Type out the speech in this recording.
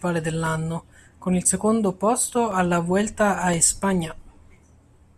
dell'anno, con il secondo posto alla Vuelta a España.